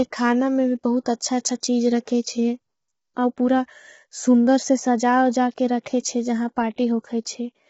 खाना में भी बहुत अच्छा चीज। रखेच्छे आओ पुरा सुन्दर से सजाओ जाके रखेच्छे जहां पाटी होखेच्छे